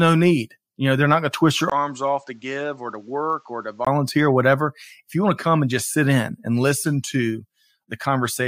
no need. You know, they're not going to twist your arms off to give or to work or to volunteer or whatever. If you want to come and just sit in and listen to the conversation